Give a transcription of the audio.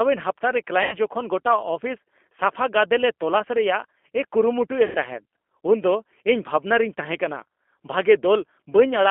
ᱪᱟᱞᱟᱣᱮᱱ ᱦᱟᱯᱛᱟᱨᱮ ᱠᱞᱟᱭᱮᱱᱴ ᱡᱚᱠᱷᱚᱱ ᱜᱚᱴᱟ ᱟᱯᱷᱤᱥ ᱥᱟᱯᱷᱟ ᱜᱟᱫᱮᱞᱮ ᱛᱚᱞᱟᱥ ᱨᱮᱭᱟᱜ ᱮ ᱠᱩᱨᱩᱢᱩᱭᱮᱫ ᱛᱟᱦᱮᱸ ᱩᱱ ᱫᱚ ᱤᱧ ᱵᱷᱟᱵᱱᱟ ᱨᱤᱧ ᱛᱟᱦᱮᱸ ᱠᱟᱱᱟ᱾ ᱵᱷᱟᱹᱜᱮ ᱫᱚᱞ ᱵᱟᱹᱧ ᱟᱲᱟᱜ